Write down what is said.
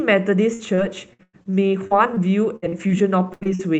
Methodist Church Mei Hwan View and Fusionopolis